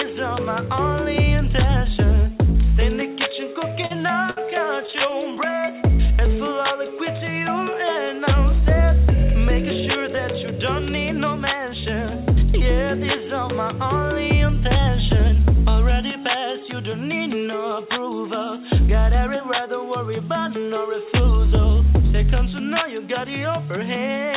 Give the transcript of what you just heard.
these are my only intention. Stay in the kitchen cooking, I catch your bread. And full of liquid to you, and I'm set. Making sure that you don't need no mention. Yeah, these are my only intention. Already passed, you don't need no approval. Got every right, don't worry about no refusal. Second to know you got the upper hand